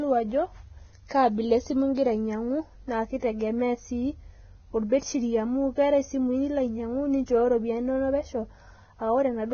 ajo kaabila e simu igira ainyiang`u naa kitegemea sii olberiri amu keetae isimui nilo ainyiang`u ninchooyo iropiyiani inonok pesho. Aa ore enaduo